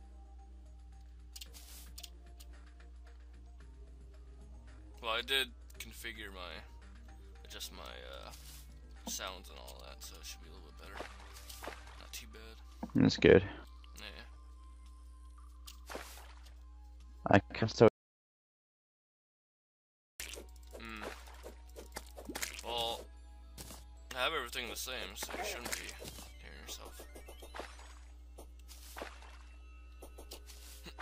Well, I did configure my, adjust my uh, sounds and all that, so it should be a little bit better. Not too bad. That's good. Yeah. I can still Mm. Well, I have everything the same, so it shouldn't be